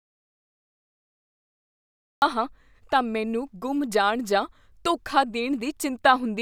ਹਾਂ, ਤਾਂ ਮੈਨੂੰ ਗੁੰਮ ਜਾਣ ਜਾਂ ਧੋਖਾ ਦੇਣ ਦੀ ਚਿੰਤਾ ਹੁੰਦੀ